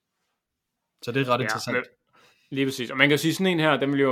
så det er ret ja, interessant. Men, lige præcis. Og man kan sige, sådan en her, den vil